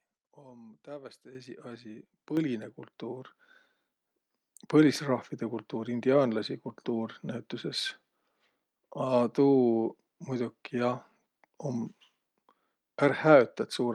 um, tävveste esiqasi, põlinõ kultuur, põlisrahvidõ kultuur, indiaanlaisi kultuur näütüses, a tuu, muidoki, jah, um ärq häötet